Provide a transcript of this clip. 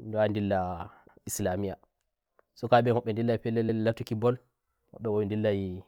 wawai ndilla islamiyasukabe wobbe ndillai pellel latuki ball wobbe mbo ndillai